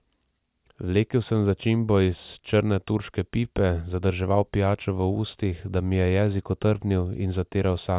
Vlekel sem začimbo iz črne turške pipe, zadrževal pijačo v ustih, da mi je jezik otrpnil, in zatiral